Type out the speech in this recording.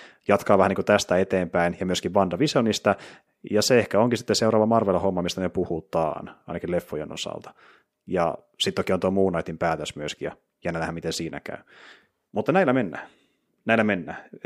jatkaa vähän niin kuin tästä eteenpäin, ja myöskin WandaVisionista, ja se ehkä onkin sitten seuraava Marvel-homma, mistä me puhutaan, ainakin leffojen osalta. Ja sitten toki on tuo Moon Knightin päätös myöskin, ja jännä nähdä, miten siinä käy. Mutta näillä mennään. Näillä mennään.